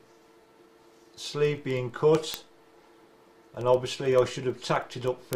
sleeve being cut and obviously I should have tacked it up